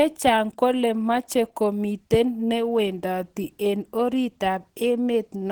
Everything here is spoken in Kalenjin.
chechang kole much komitei newendati eng oritit ap emet